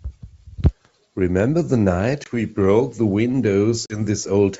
Remember the night we broke the windows in this old